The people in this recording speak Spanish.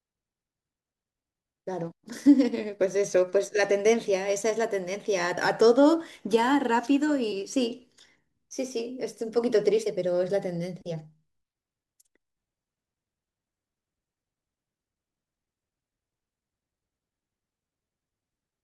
Claro, pues eso, pues la tendencia, esa es la tendencia, a, a todo ya rápido y sí, sí, sí, es un poquito triste, pero es la tendencia.